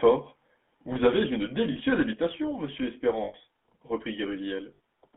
effort : Vous avez une délicieuse habitation, monsieur Espérance, reprit Gabrielle.